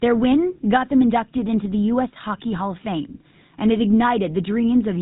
Their win got them inducted into the U.S. Hockey Hall of Fame, and it ignited the dreams of